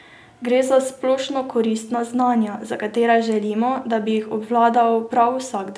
Gre za splošno koristna znanja, za katere želimo, da bi jih obvladal prav vsak